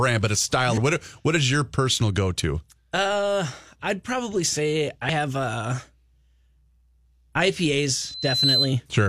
brand, but a style What what is your personal go to? Uh, I'd probably say I have uh IPAs definitely, sure,